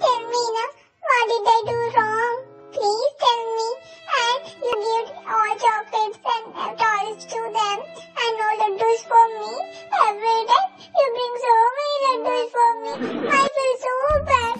tell me now, what did I do wrong? for me. Every day you bring so many laddus for me. I feel so bad,